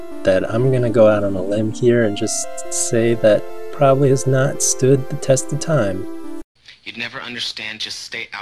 that I'm going to go out on a limb here and just say that probably has not stood the test of time. You'd never understand. Just stay out